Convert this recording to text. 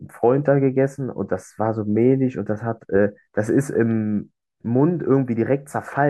einem Freund da gegessen und das war so mehlig und das hat, äh, das ist im Mund irgendwie direkt zerfallen,